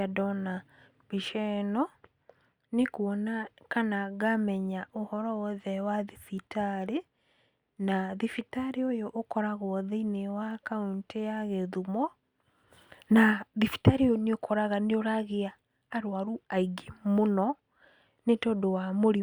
ndona mbica ĩno nĩ kuona kana ngamenya ũhoro wothe wa thibitarĩ. Na thibitarĩ ũyũ ũkoragwo thĩiniĩ wa Kaũntĩ ya Kisumu. Na thibitarĩ ĩyo nĩ ũkoraga nĩ ũragĩa arũaru aingĩ mũno, nĩ tondũ wa